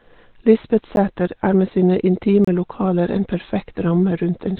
Lisbetsæter er med sine intime lokaler en perfekt ramme rundt en